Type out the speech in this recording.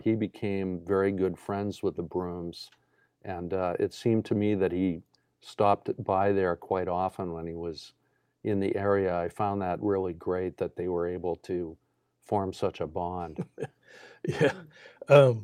he became very good friends with the Broomes. And uh, it seemed to me that he stopped by there quite often when he was in the area. I found that really great that they were able to form such a bond. yeah. Um,